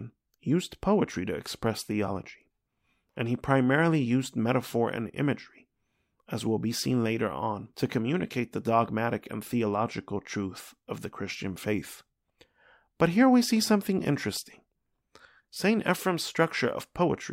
used poetry to express theology, and he primarily used metaphor and imagery, as will be seen later on, to communicate the dogmatic and theological truth of the Christian faith. But here we see something interesting. St. Ephrem's structure of poetry